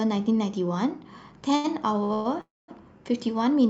nineteen ninety one ten hour fifty one